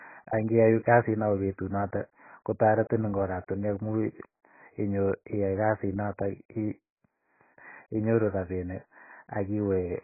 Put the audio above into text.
ng'iyai kasii nepo petut notok koteretin eng' oratinwek muuch inyor iyae kasiit natok ii inyoru rapinik akiwe